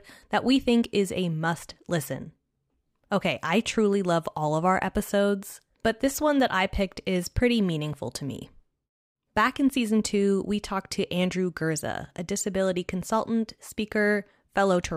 that we think is a must listen. Okay, I truly love all of our episodes, but this one that I picked is pretty meaningful to me. Back in season two, we talked to Andrew Gurza, a disability consultant, speaker, fellow